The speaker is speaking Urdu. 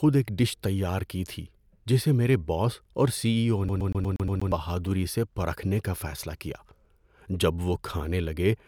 خود ایک ڈش تیار کی تھی جسے میرے باس اور سی ای او نے بہادری سے پرکھنے کا فیصلہ کیا۔ جب وہ کھانے لگے